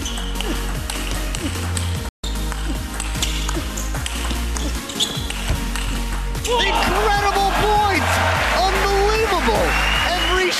Incredible points! Unbelievable! Every